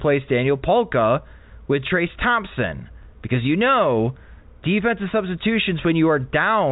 replace Daniel Palka with Trayce Thompson. Because you know, defensive substitutions when you are down